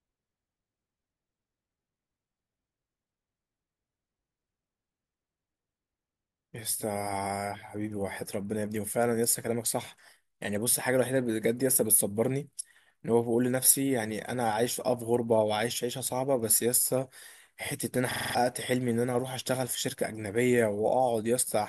يا اسطى حبيبي وحياة ربنا يا ابني وفعلا يا اسطى كلامك صح يعني بص الحاجه الوحيده بجد يا اسطى بتصبرني اللي هو بقول لنفسي يعني انا عايش في اه في غربه وعايش عيشه صعبه بس يسا حته ان انا حققت حلمي ان انا اروح اشتغل في شركه اجنبيه واقعد يسا